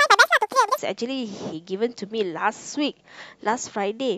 my best lah to clear because actually he given to me last week last Friday